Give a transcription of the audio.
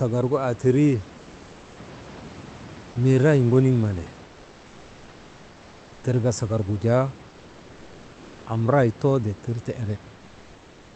sagargu aa tirii, mii ray ŋoniŋ ma ne tirka sagargu jaa, am ray too dittir ti ene,